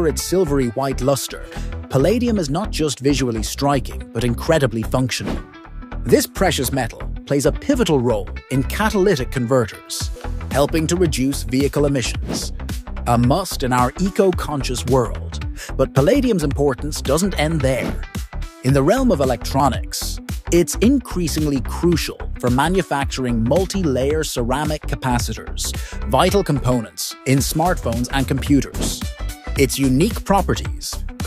its silvery white luster, palladium is not just visually striking, but incredibly functional. This precious metal plays a pivotal role in catalytic converters, helping to reduce vehicle emissions, a must in our eco-conscious world. But palladium's importance doesn't end there. In the realm of electronics, it's increasingly crucial for manufacturing multi-layer ceramic capacitors, vital components in smartphones and computers. Its unique properties,